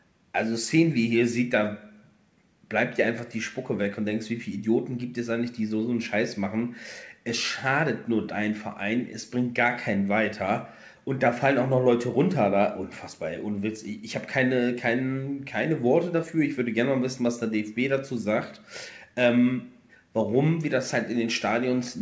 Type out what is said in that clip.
Also Szenen wie ihr hier sieht, da bleibt dir einfach die Spucke weg und denkst, wie viele Idioten gibt es eigentlich, die so, so einen Scheiß machen. Es schadet nur deinen Verein, es bringt gar keinen weiter. Und da fallen auch noch Leute runter, da unfassbar. unwitzig. ich, ich habe keine, keine, keine Worte dafür. Ich würde gerne mal wissen, was der DFB dazu sagt. Ähm, warum wir das halt in den Stadions